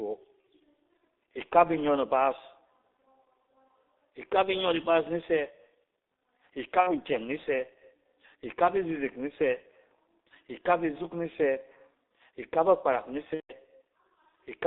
wo. Ikap inyon ibass, ikap inyon ibaas ni sɛ, ikap nkyɛng ni sɛ, ikap izizek nisɛ, ikap izuk ni sɛ, ikap akparak nisɛ, ikap